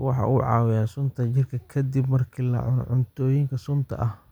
waxa uu caawiyaa sunta jirka ka dib marka la cuno cuntooyinka sunta ah.